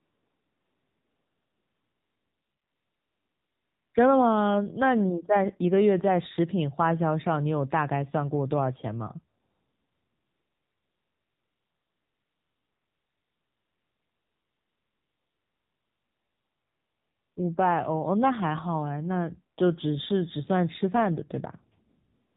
真的吗？那你在一个月在食品花销上，你有大概算过多少钱吗？五百欧，哦，那还好哎，那就只是只算吃饭的，对吧？